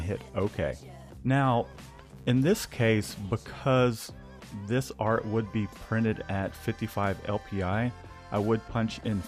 to hit OK. Now, in this case, because this art would be printed at 55 LPI, I would punch in